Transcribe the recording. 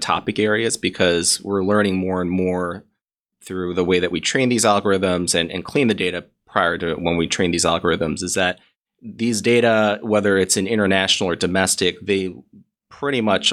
topic areas because we're learning more and more through the way that we train these algorithms and, and clean the data prior to when we train these algorithms is that these data, whether it's in international or domestic, they pretty much